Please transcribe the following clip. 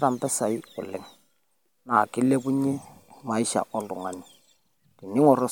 mpisai oleng naa kilepunyie maisha oltung'ani. Tening'or